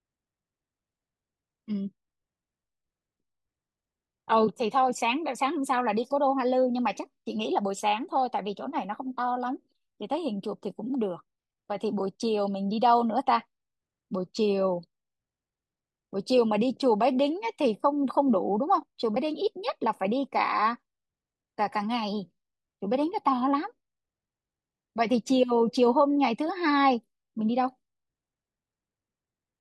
ừ ừ thì thôi sáng sáng hôm sau là đi cố đô Hoa Lư nhưng mà chắc chị nghĩ là buổi sáng thôi tại vì chỗ này nó không to lắm chị thấy hình chụp thì cũng được vậy thì buổi chiều mình đi đâu nữa ta buổi chiều buổi chiều mà đi chùa Bái Đính á, thì không không đủ đúng không chùa Bái Đính ít nhất là phải đi cả cả cả ngày tụi bé đánh nó to lắm vậy thì chiều chiều hôm ngày thứ hai mình đi đâu